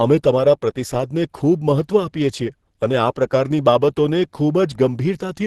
અમે તમારા પ્રતિસાદને ખૂબ મહત્ત્વ આપીએ છીએ અને આ પ્રકારની બાબતોને ખૂબ જ ગંભીરતાથી